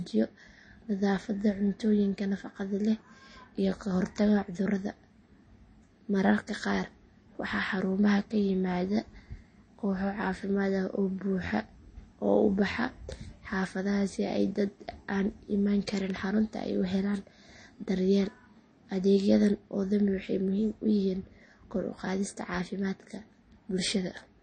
nadaafadda, cuntooyinka nafaqada leh, iyo ka hortagga cudurrada. Mararka qaar waxaa xarumaha ka yimaada kooxo caafimaad oo u baxa xaafadaha si ay dad aan iman karin xarunta ay u helaan daryeel. Adeegyadan oo dhami waxay muhiim u yihiin kor u qaadista caafimaadka bulshada.